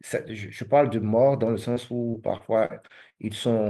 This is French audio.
c'est- je, je parle de mort dans le sens où parfois ils sont,